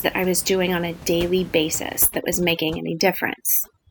that I was doing on a daily basis that was making any difference.